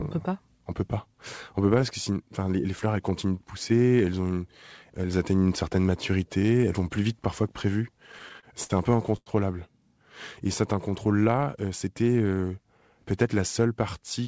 On pas on peut pas. On peut pas parce que si, enfin, les, fleurs elles continuent de pousser, elles ont, elles atteignent une certaine maturité, elles vont plus vite parfois que prévu. C'est un peu incontrôlable. Et cet incontrôle-là, euh, c'était euh, peut-être la seule partie,